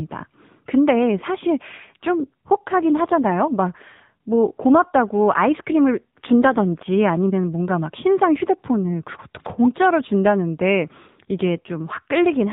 근데 사실 좀 혹하긴 하잖아요. 막 뭐 고맙다고 아이스크림을 준다든지 아니면 뭔가 막 신상 휴대폰을 그것도 공짜로 준다는데 이게 좀 확 끌리긴